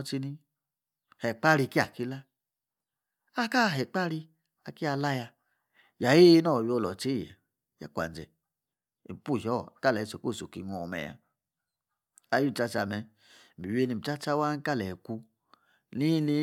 itchi nii he ekpari kia ki la. Akah he ekppari kiya a' la ya ya yeoi yi noor iwi oloor atse yi ya. Ya kuan ze ipush oor ka leyi supposi oki goor me ya. Ayuu tsi asame miwei him tcha tcha tcha ka leyi ikuu nii nii